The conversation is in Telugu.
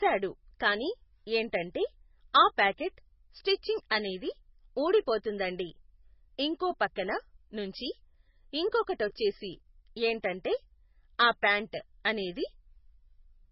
వేశాడు కానీ ఏంటంటే ఆ పాకెట్ స్టిచ్చింగ్ అనేది ఊడిపోతుందండి, ఇంకో పక్కన నుంచి ఇంకొకటొచ్చేసి ఏంటంటే, ఆ ప్యాంట్ అనేది